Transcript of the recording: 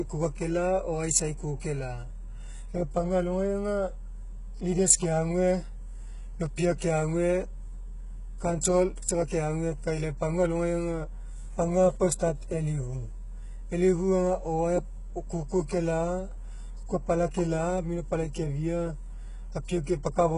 kuku agela'a o'oae isai kuku kela'a. Gae pagua alogai aga leaders keague lopia keague council safa keague gainai pagua alogai aga pagua pau e start elifu. Elifu aga o'oae kuku kela'a kuku apala kela'a mino apalai keafia papiau kepakafoni'i